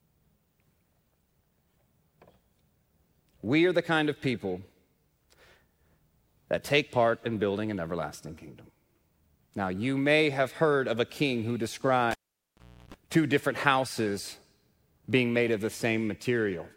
We are the kind of people that take part in building an everlasting kingdom. Now, you may have heard of a king who described two different houses being made of the same material.